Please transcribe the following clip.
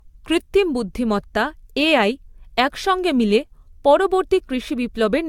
কৃত্রিম বুদ্ধিমত্তা এআই একসঙ্গে মিলে পরবর্তী কৃষিবিপ্লবের